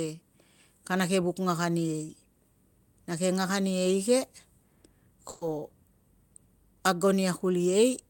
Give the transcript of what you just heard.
ve kana keve vuk ngakan i ei. Na keve ngakan i ei ke ko agon ia kuli ei,